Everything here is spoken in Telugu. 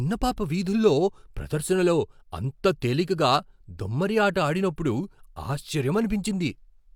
చిన్న పాప వీధుల్లో ప్రదర్శనలో అంత తేలికగా దొమ్మరి ఆట ఆడినప్పుడు ఆశ్చర్యమనిపించింది.